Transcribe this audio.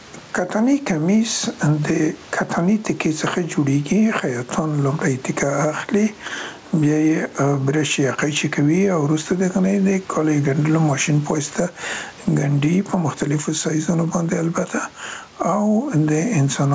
کتاني کمیس د کتاني تکې څخه جوړیګي. خیاطان لومړی تکه اخلي بیا یې برش یا قیچي کوي او وروسته د هغه نه یې د کالیو ګنډلو د ماشین په واسطه ګنډي په مختلفو سایزونو البته او د انسانانو